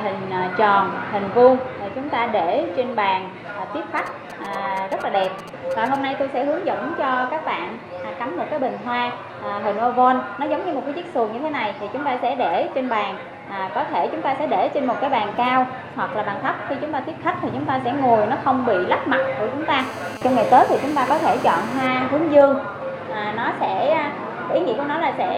hình tròn hình vuông rồi chúng ta để trên bàn tiếp khách à, rất là đẹp và hôm nay tôi sẽ hướng dẫn cho các bạn à, cắm một cái bình hoa à, hình oval nó giống như một cái chiếc xuồng như thế này thì chúng ta sẽ để trên bàn à, có thể chúng ta sẽ để trên một cái bàn cao hoặc là bàn thấp khi chúng ta tiếp khách thì chúng ta sẽ ngồi nó không bị lắc mặt của chúng ta trong ngày tết thì chúng ta có thể chọn hoa hướng dương à, nó sẽ à, ý nghĩa của nó là sẽ